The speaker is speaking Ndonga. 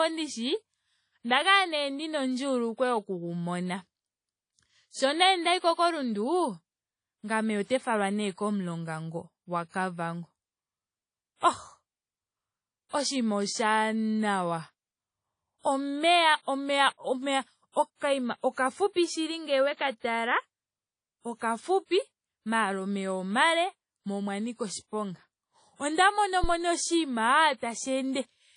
ndishi. onda kala nee ndina ondjuulukwe yoku gu mona. Sho nee ndayi ko rundu. ngame ote falwa nee komulonga ngo gwa kavango. oh! Oshinima oshaanawa. omeya omeya omeya. okanima okafupi shili ngele weka tala. okafupi. maara omeya omale mo omwa nika oshiponga onda mono mo nee oshinima tashi ende.